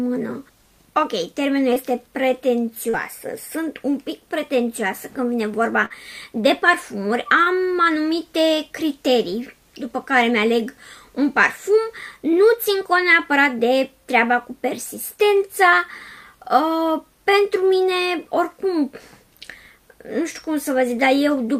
română. Ok, termenul este pretențioasă. Sunt un pic pretențioasă când vine vorba de parfumuri. Am anumite criterii după care mi-aleg un parfum. Nu țin cont neapărat de treaba cu persistența. Uh, pentru mine, oricum, nu știu cum să vă zic, dar eu